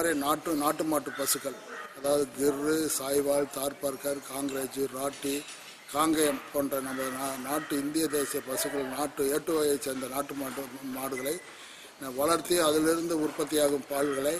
மாதிரி நாட்டு நாட்டு மாட்டு பசுக்கள் அதாவது கிர்ரு சாய்வால் தார்பார்க்கர் காங்கிரேஜ் ராட்டி காங்கயம் போன்ற நமது நாட்டு இந்திய தேசிய பசுக்கள் நாட்டு வகையைச் சேர்ந்த நாட்டு மாட்டு மாடுகளை வளர்த்தி அதிலிருந்து உற்பத்தியாகும் பால்களை